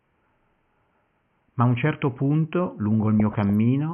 Ma a un certo punto, lungo il mio cammino,